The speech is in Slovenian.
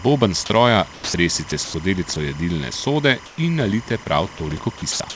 boben stroja stresite skodelico jedilne sode in nalijte prav toliko kisa.